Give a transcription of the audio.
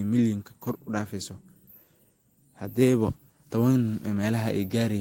milyan ey koor udafi hadeyba tawan melaha ey gareynin